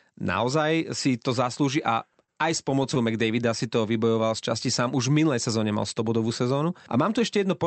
naozaj si to zaslúži a aj s pomocou McDavida si to vybojoval z časti sám. Už v minulej sezóne mal 100-bodovú sezónu. A mám tu ešte jedno